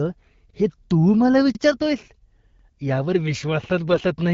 हे तू मला विचारतोयस यावर विश्वासच बसत नाहीये